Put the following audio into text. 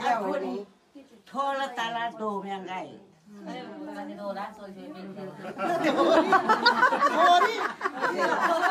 ताला दोम्याङ गाई 머리 머리